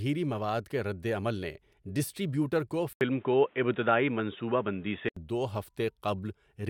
مواد کے ردعمل نے ڈسٹری بیوٹر کو فلم کو ابتدائی منصوبہ بندی سے دو ہفتے قبل